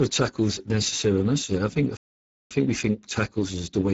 a tackle's necessary or necessary, I think I think we think tackles is the way